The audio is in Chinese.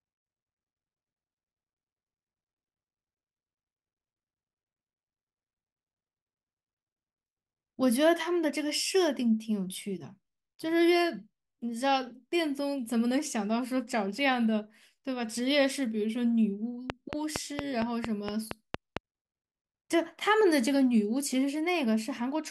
我觉得他们的这个设定挺有趣的，就是因为你知道恋综怎么能想到说找这样的，对吧？职业是比如说女巫、巫师，然后什么就他们的这个女巫其实是那个是韩国